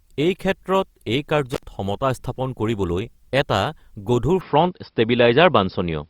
এই ক্ষেত্ৰত এই কাৰ্য্যত সমতা স্থাপন কৰিবলৈ এটা গধুৰ ফ্ৰন্ট ষ্টেবিলাইজাৰ বাঞ্ছনীয়।